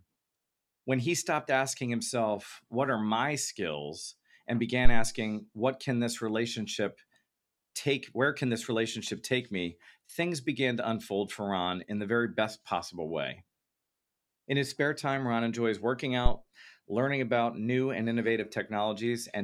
when he stopped asking himself what are my skills and began asking what can this relationship take where can this relationship take me things began to unfold for ron in the very best possible way in his spare time ron enjoys working out learning about new and innovative technologies and